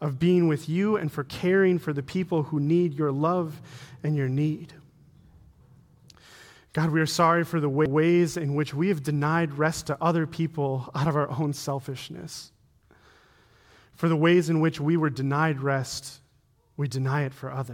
of being with you and for caring for the people who need your love and your need. God, we are sorry for the ways in which we have denied rest to other people out of our own selfishness, for the ways in which we were denied rest, we deny it for